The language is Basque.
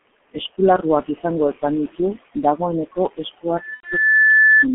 Eskularruak izango ez banitu dagoeneko eskuak izoztuta izango